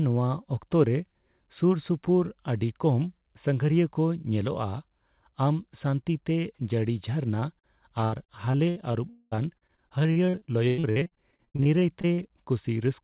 ᱱᱚᱣᱟ ᱚᱠᱛᱚ ᱨᱮ ᱥᱩᱨᱥᱩᱯᱩᱨ ᱟᱹᱰᱤ ᱠᱚᱢ ᱥᱟᱸᱜᱷᱟᱨᱤᱭᱟᱹ ᱠᱚ ᱧᱮᱞᱚᱜᱼᱟ, ᱟᱢ ᱥᱟᱱᱛᱤ ᱛᱮ ᱡᱟᱹᱲᱤ ᱡᱷᱟᱨᱱᱟ ᱟᱨ ᱦᱟᱞᱮ ᱟᱹᱨᱩᱵ ᱟᱠᱟᱱ ᱦᱟᱹᱨᱭᱟᱹᱲ ᱞᱚᱭᱚᱝ ᱨᱮ ᱱᱤᱨᱟᱹᱭ ᱛᱮ ᱠᱩᱥᱤ ᱨᱟᱹᱥᱠᱟᱹ